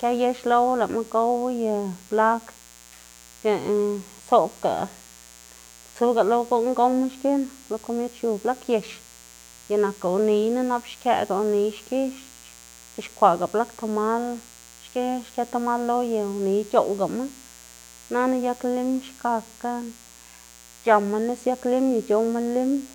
kë yex lowu lëꞌma gowu ye blag, soꞌbga tsuga lo guꞌn gowma xki, lo komid xiu blag yex y nakga uniyna nap xkëꞌga uniy xki c̲h̲ix- c̲h̲ixkwaꞌga blag tamal xki xkë tamal lo y uniy c̲h̲oꞌwgama, nana yag lim xkakga c̲h̲ama nis yag lim c̲h̲owma lim,